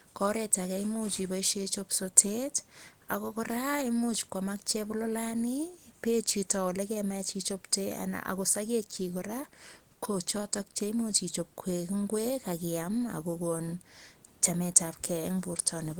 Ko oret age ko imuch iboisien icho sotet ago kora imuch kwamak chebololani, pein chito olegemach ichopte an akot sogekyik kora kochoto che imuch ichop koeg ingwek ak iam ak kogon chamet abkei eng borta nebo